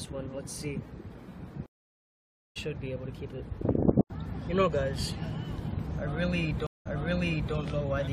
this one. Let's see. should be able to keep it. You know guys, I really don't know why they